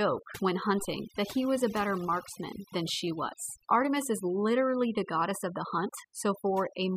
joke when hunting that he was a better marksman than she was. Artemis is literally the goddess of the hunt, so for a